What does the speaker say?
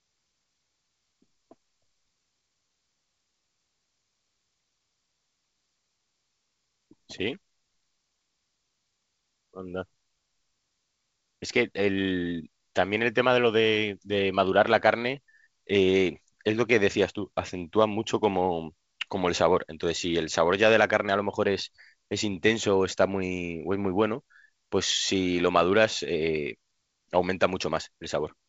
sí, anda. Es que el, también el tema de lo de, de madurar la carne eh, es lo que decías tú, acentúa mucho como, como el sabor. Entonces, si el sabor ya de la carne a lo mejor es, es intenso o está muy, o es muy bueno, pues si lo maduras... eh, aumenta mucho más el sabor.